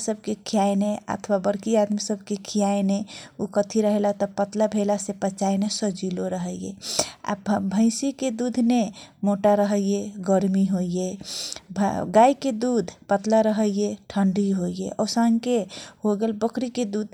सबके खियाएने अथवा बरकी आदमीसबके खियाएने उ कथि रहेलात पतला भेलासे पचायला सजिलो रहेये आ भैसिके दुधने मोटा रहैये गर्मी होइये । भ गाइके दूध पतला रहैये थन्डी होइये औसन्के होगेल बकरीके दुध